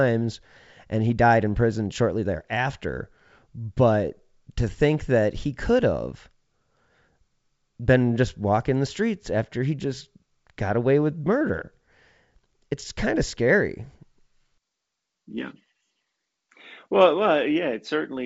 crimes and he died in prison shortly thereafter. But to think that he could have been just walking the streets after he just got away with murder, it's kind of scary. Yeah. Well, well, yeah, it certainly